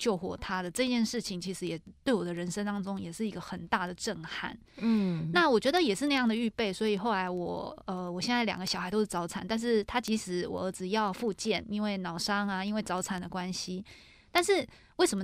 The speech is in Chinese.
救活她的这件事情，其实也对我的人生当中也是一个很大的震撼。嗯，那我觉得也是那样的预备，所以后来我呃，我现在两个小孩都是早产，但是他其实我儿子要复健，因为脑伤啊，因为早产的关系。但是为什么